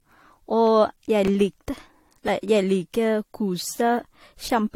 Og jeg likte nei jeg liker kurset